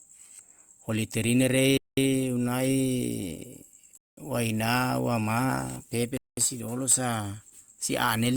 holiterine rei waina, wama tepesiolosa